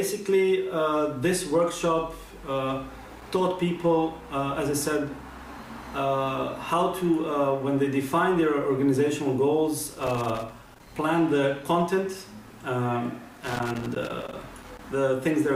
basically, uh, this workshop uh, taught people, uh, as I said, uh, how to, uh, when they define their organizational goals, uh, plan the content um, and uh, the things they're